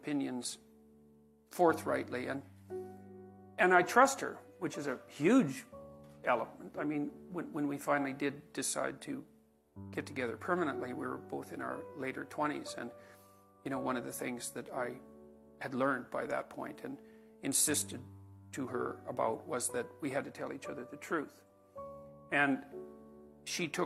opinions forthrightly. And, and I trust her, which is a huge element. I mean, when, when we finally did decide to get together permanently, we were both in our later 20s. And, you know, one of the things that I had learned by that point and insisted to her about was that we had to tell each other the truth and she took